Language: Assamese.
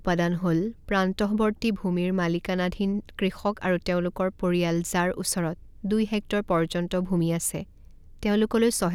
উপাদান হ'ল প্ৰান্তঃৱৰ্তী ভূমিৰ মালিকানাধীন কৃষক আৰু তেওঁলোকৰ পৰিয়াল যাৰ ওচৰত দুই হেক্টৰ পৰ্যন্ত ভূমি আছে, তেওঁলোকলৈ